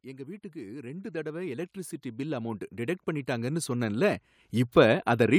எங்க வீட்டுக்கு ரெண்டு தடவ எலக்ட்ரிசிட்டி பில் அமவுண்ட் டிடக்ட் பண்ணிட்டாங்கன்னு சொன்னேன்ல, இப்ப அத